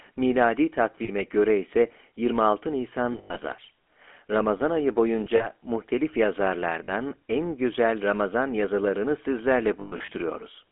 miladi takvime göre ise 26 Nisan Pazar. Ramazan ayı boyunca muhtelif yazarlardan en güzel Ramazan yazılarını sizlerle buluşturuyoruz.